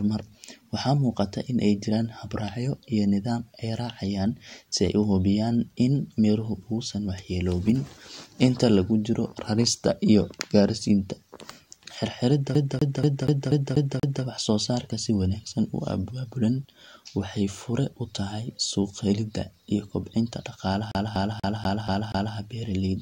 horumar. Waxaa muuqata in ay jiraan habraacyo iyo nidaam ay raacayaan si ay u hubiyaan in midhuhu uusan waxyeeloobayn inta lagu jiro rarista iyo gaarsiinta. Xirxiridda waxsoosaarka si wanaagsan u abaabulan waxay fure u tahay suuq helidda iyo kobcinta dhaqaalaha beeraleyda.